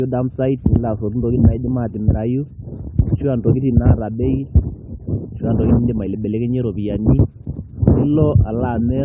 dumpsite nilo asotu ntokitin naidim atimirayu ashu a ntokitin naata bei ashu a ntokitin niindim aibelekenye iropiani, nilo alo amir